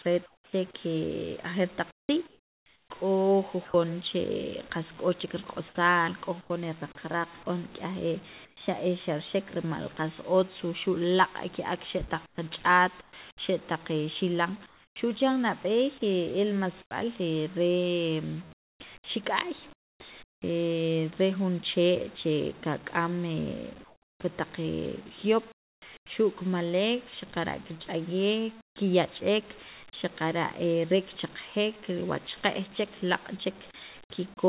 ret chek ke ajeer taq tziij k'o jujon che qas k'o chek riq'osal k'o jujon e raqrak, k'o nik'yaj xa' e xarxek rimal qas otz wuxu' laaq' ke'ak xe' taq ch'aat xe' taq xilan xu' chan nab'eey el masb'al re xik'ay, re jun chee' che kak'am pi taq juyob' xu' kimalek xaqara' kich'ayek, kiyach'ek xaqara' re kich'eqejek, wa chaqej chek laaq' chek kikoj